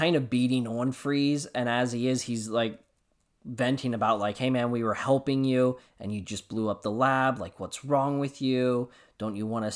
kind of beating on Freeze, and as he is, he's like venting about like, "Hey man, we were helping you, and you just blew up the lab. Like, what's wrong with you? Don't you want to